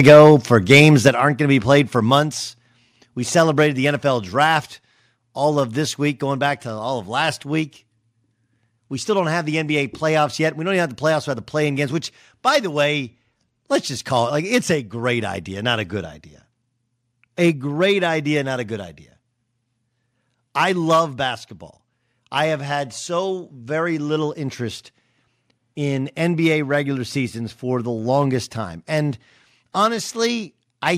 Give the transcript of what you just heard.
ago for games that aren't going to be played for months. We celebrated the NFL draft all of this week, going back to all of last week. We still don't have the NBA playoffs yet. We don't even have the playoffs without the playing games, which, by the way, let's just call it like it's a great idea, not a good idea. A great idea, not a good idea. I love basketball. I have had so very little interest in NBA regular seasons for the longest time. And honestly, I